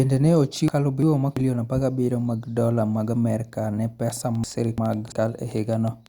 Bende ne ochiwo mokalo bilion 17 mag dola mag Amerka ne pesa mag sirkal e higano.